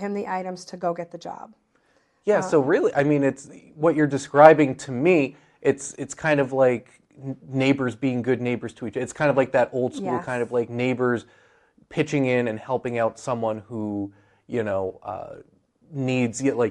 him the items to go get the job. Yeah, uh, so really, I mean, it's what you're describing to me, it's, it's kind of like neighbors being good neighbors to each other. It's kind of like that old school yes. kind of like neighbors pitching in and helping out someone who, you know, uh, needs, like